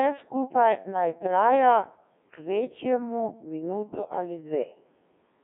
skupaj naj traja kvečjemu minuto ali dve.